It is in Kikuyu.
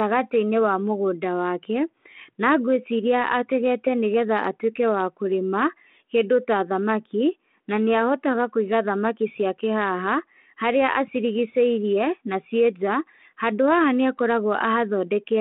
gatagatĩ-inĩ wa mũgũnda wake, na ngwĩciria ategete nĩgetha atuĩke wa kũrĩma kĩndũ ta thamaki, nanĩahotaga kũiga thamaki ciake haha, harĩa acirigicĩirie, na ciĩ njaa, handũ haha nĩakoragwo ahathondekete,